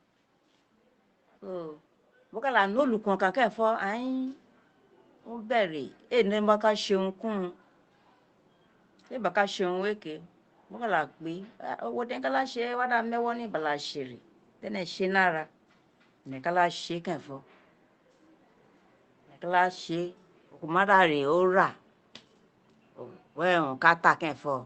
mo ka da ne olukun okan kerenfọ o gin o bẹ ré éè ne urun ki urun ti o wino gba sé urun ki urun, ti é gba ka sé urun wé ké, o ka do kpé, owoti emi ka da sé wá wa di ene mu ewo gba da sé, di ẹnẹ ṣe ni ara aka da sé è keren fo, to da sé è o ma da ré o ra were owun o ka ta keren fo,